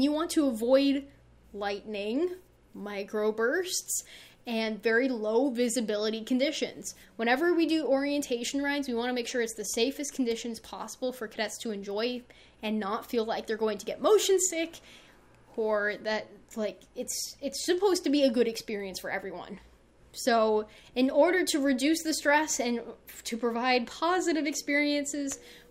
you want to avoid lightning, microbursts, and very low visibility conditions. Whenever we do orientation rides, we want to make sure it's the safest conditions possible for cadets to enjoy and not feel like they're going to get motion sick or that like it's it's supposed to be a good experience for everyone. So, in order to reduce the stress and to provide positive experiences,